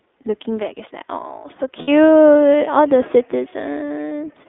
looking back is like !aww! so cute all the citizens